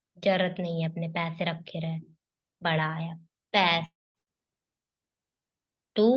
जरूरत नहीं है अपने पैसे रखे रहे बड़ा आया पैस तू